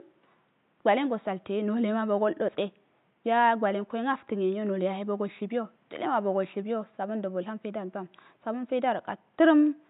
gwalenso salte yo nalama boldotse biga gwaleko nga itən enyo halema bogoldotse biya gwalenkonfton enyo nolema bogol shibiyo banbundo bolham jeidaroka təram